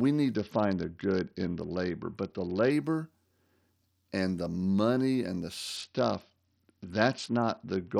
we need to find the good in the labor. But the labor and the money and the stuff, that's not the